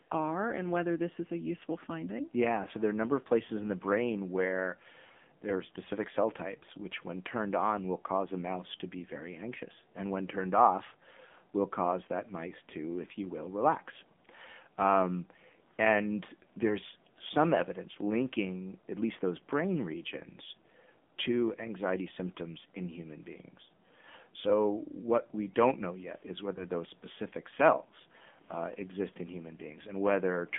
are and whether this is a useful finding? Yeah, so there are a number of places in the brain where there are specific cell types which, when turned on, will cause a mouse to be very anxious, and when turned off, will cause that mice to, if you will, relax. Um, and there's some evidence linking at least those brain regions to anxiety symptoms in human beings. So, what we don't know yet is whether those specific cells uh, exist in human beings and whether